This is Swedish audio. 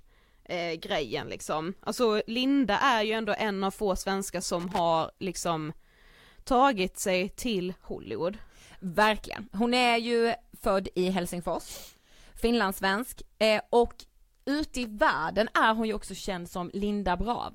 eh, grejen liksom. Alltså Linda är ju ändå en av få svenskar som har liksom tagit sig till Hollywood. Verkligen. Hon är ju född i Helsingfors, finlandssvensk eh, och ute i världen är hon ju också känd som Linda Brava.